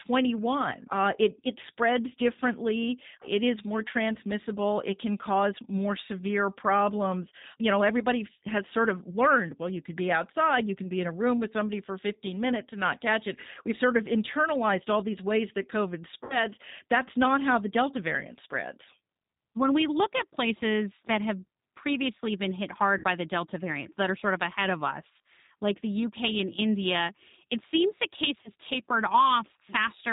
twenty one. Uh, it it spreads differently. It is more more transmissible. It can cause more severe problems. You know, everybody has sort of learned well, you could be outside, you can be in a room with somebody for 15 minutes and not catch it. We've sort of internalized all these ways that COVID spreads. That's not how the Delta variant spreads. When we look at places that have previously been hit hard by the Delta variant that are sort of ahead of us, like the UK and India, it seems the cases tapered off faster